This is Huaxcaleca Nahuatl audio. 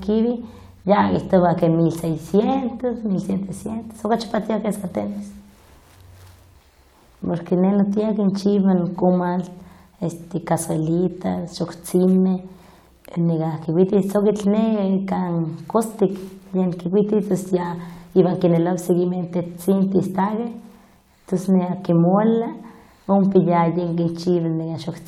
ya kitowah ke mil seicientos, mil sietecientos, okachi patioh keh sartenes. Porque neh notiah kinchiwa n comal, cazuelitas, xoktzimeh, este kikuitin sokitl ne ik kan kostik yen kikuitin, iwan kinelowa sekinmeh tetzitzintih istakeh, tos nekah kimola, ompa yayin kinchiwa nekah